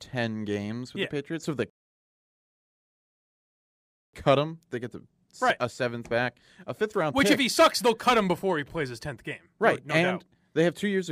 ten games with yeah. the Patriots. So if they cut him, they get the right. a seventh back, a fifth round. Which, pick. if he sucks, they'll cut him before he plays his tenth game. Right, no, no and doubt. they have two years of